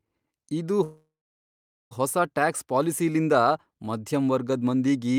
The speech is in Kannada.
ಇದು ಹೊಸಾ ಟ್ಯಾಕ್ಸ್ ಪಾಲಿಸಿಲಿಂದ ಮಧ್ಯಮ್ ವರ್ಗದ್ ಮಂದಿಗಿ